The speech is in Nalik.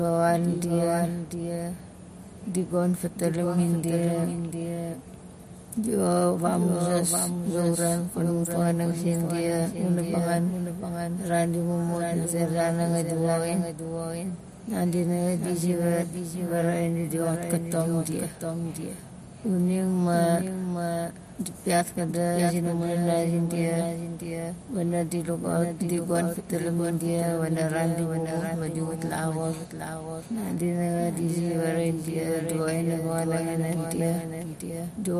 di vawaul dia di gon fatalamin dia di wa vamuzas lauran fa na mu fangaanang sindia xuna vangaan a ran di mumut ma zera zan nanga di woxin handi nanga di zi vaara vaaraxain dia di xatkatong dia xuning ma di piat kadaxa zina mu nana zindia wana di lugaut di gon fatalamin dia wana ran di mumut ma di wat laxur nandi nanga di zi vaaraxain dia di woxin a vangaanang anan dia